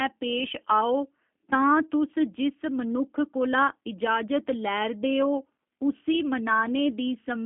पेश आओ तां तुस जिस मनुक्ख कोला इजाजत लै'रदे हो उस्सी मनाने दी